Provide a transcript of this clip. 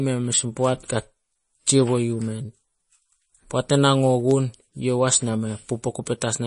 mei a mes in poat ka tsia bo yuh men. Poat ena ngo gun, youh as nameh. Pup oku petas